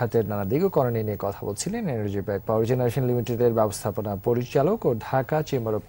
খাতের নানা দিক ও করণীয় নিয়ে কথা বলছিলেন এনার্জি প্যাক পাওয়ার জেনারেশন লিমিটেডের ব্যবস্থাপনা পরিচালক ও ঢাকা চেম্বার অব